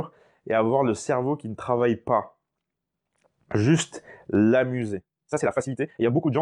et avoir le cerveau qui ne travaille pas. Juste l'amuser. Ça, c'est la facilité. Et il y a beaucoup de gens